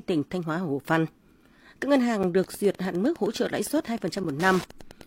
tỉnh Thanh Hóa và Hồ Phan. Các ngân hàng được duyệt hạn mức hỗ trợ lãi suất 2% một năm.